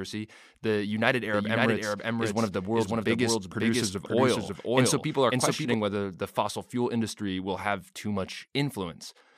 The United Arab Emirates is one of the world's biggest producers of oil, and so people are questioning whether the fossil fuel industry will have too much influence.